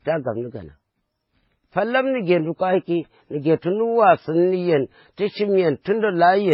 ta gap ni gana palam nuge duk kayiki nuge tun wa sin nu yen tun shim yen tu ndola yen